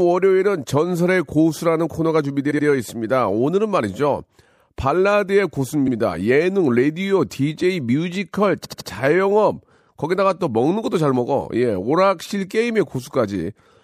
월요일은 전설의 고수라는 코너가 준비되어 있습니다. 오늘은 말이죠. 발라드의 고수입니다. 예능, 라디오, DJ, 뮤지컬, 자영업, 거기다가 또 먹는 것도 잘 먹어. 예, 오락실 게임의 고수까지.